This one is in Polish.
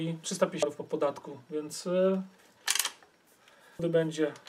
350 dolarów po podatku, więc młody będzie